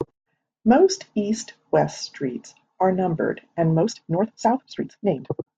Most east-west streets are numbered and most north-south streets named.